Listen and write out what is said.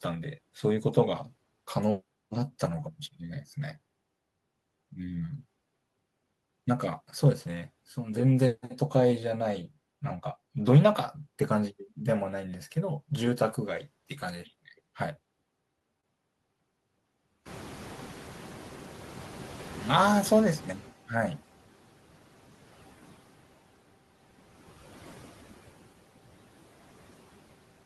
たんで、そういうことが可能だったのかもしれないですね。うん。なんか、そうですね。その全然都会じゃない、なんか、ど田舎って感じでもないんですけど、住宅街って感じですね。はい。まあ、そうですね。はい。